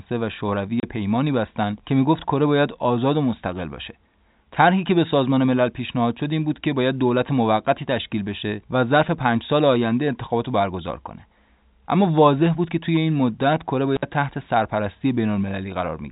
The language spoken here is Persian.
و شوروی پیمانی بستند که میگفت کره باید آزاد و مستقل باشه. طرحی که به سازمان ملل پیشنهاد شد این بود که باید دولت موقتی تشکیل بشه و ظرف پنج سال آینده انتخابات رو برگزار کنه اما واضح بود که توی این مدت کره باید تحت سرپرستی بینالمللی قرار می